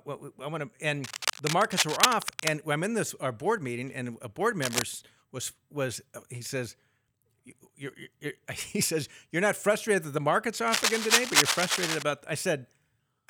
well, I want to, and the markets were off. And I'm in this our board meeting, and a board member was was uh, he says, you're, you're, he says you're not frustrated that the market's off again today, but you're frustrated about. I said,